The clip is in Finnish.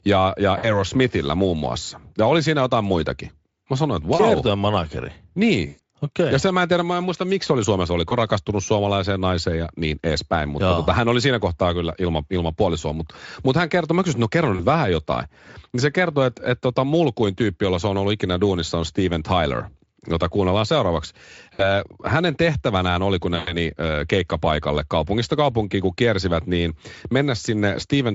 ja, ja Aerosmithillä muun muassa. Ja oli siinä jotain muitakin. Mä sanoin, että wow. Kiertuen manageri? Niin. Okei. Okay. Ja se mä en tiedä, mä en muista miksi se oli Suomessa, oliko rakastunut suomalaiseen naiseen ja niin edespäin. Mutta tota, hän oli siinä kohtaa kyllä ilman, ilman puolisoa. Mutta mut hän kertoi, mä kysyin, no kerro nyt vähän jotain. Niin se kertoi, että et, tota, mulkuin tyyppi, jolla se on ollut ikinä duunissa, on Steven Tyler – jota kuunnellaan seuraavaksi. Äh, hänen tehtävänään oli, kun ne meni äh, keikkapaikalle kaupungista kaupunkiin, kun kiersivät, niin mennä sinne Steven